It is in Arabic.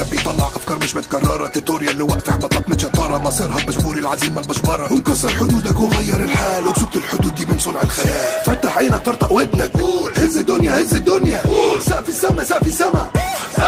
بيطلع افكار مش متكررة توتوريال اللي واقف بطلب متشطرة مصيرها بشبور العزيمة البشبرة انكسر حدودك وغير الحال وكسبت الحدود دي من صنع الخيال فتح عينك طرطق ودنك قول هز الدنيا هز الدنيا قول سقف السما سقف السما سقف